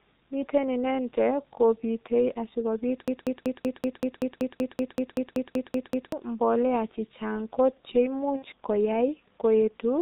Miten inendet kopitei asigopit mbolea che chang kot che imuch koyai koetu